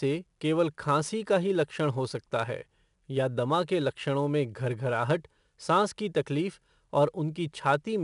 से केवल खांसी का ही लक्षण हो सकता है, या दमा के लक्षणों में घरघराहट, साँस की तकलीफ, और उनकी छाती